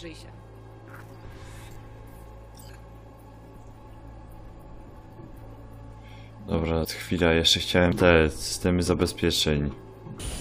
się. Dobra, chwila, jeszcze chciałem te systemy zabezpieczeń.